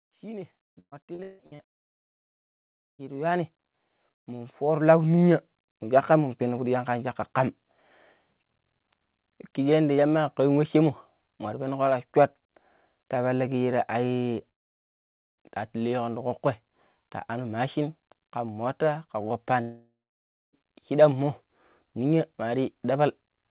shine ndang nwatulina iya shir yuani mun fooro lan ninya cakka mun penigom yangam cakka kam kiji yadda shimmaka yunwuccemu mar marashanna a choi ti watogira a tati liwon tikokkoi tahanau machine kan mota kango pan shidanmo mira mariyii dabal